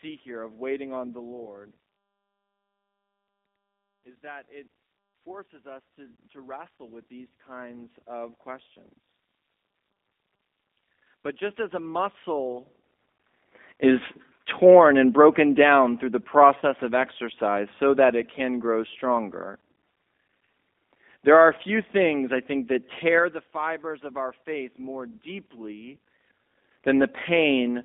here of waiting on the Lord is that it forces us to, to wrestle with these kinds of questions. But just as a muscle is torn and broken down through the process of exercise so that it can grow stronger, there are a few things I think that tear the fibers of our faith more deeply than the pain